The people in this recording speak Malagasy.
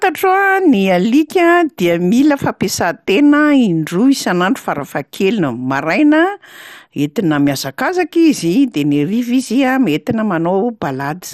a, ny alika dia mila fampiasan-tena indroa isan'andro farahakeliny: maraina entina mihazakazaka izy de ny hariva izy a m- entina manao balady.